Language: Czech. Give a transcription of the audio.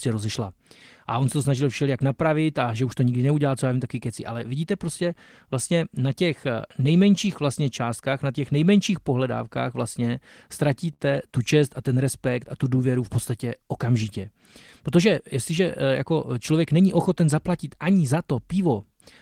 rozešla. A on se to snažil všelijak napravit a že už to nikdy neudělá, co já vím, taky keci. Ale vidíte prostě vlastně na těch eh, nejmenších vlastně částkách, na těch nejmenších pohledávkách tak vlastně ztratíte tu čest a ten respekt a tu důvěru v podstatě okamžitě. Protože jestliže eh, jako člověk není ochoten zaplatit ani za to pivo,